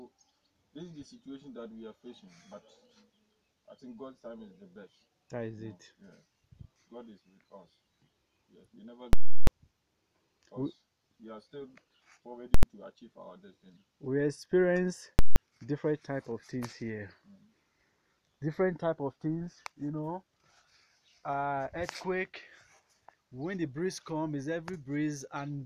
this is the situation that we are facing, but I think God's time is the best. That is it. Yeah. God is with us. Yes, we never We, we are still forwarding to achieve our destiny. We experience different type of things here. Mm. Different type of things, you know. Uh, earthquake. When the breeze comes, is every breeze and